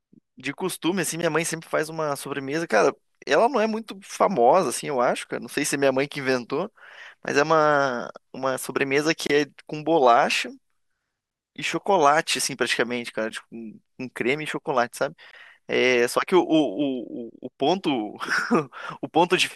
de costume assim, minha mãe sempre faz uma sobremesa, cara, ela não é muito famosa assim, eu acho, cara, não sei se é minha mãe que inventou, Mas é uma, uma sobremesa que é com bolacha e chocolate, assim, praticamente, cara. Tipo, com, com creme e chocolate, sabe? É, só que o, o, o, o ponto o ponto